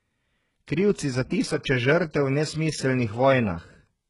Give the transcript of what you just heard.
Krivci za tisoče žrtev v nesmiselnih vojnah.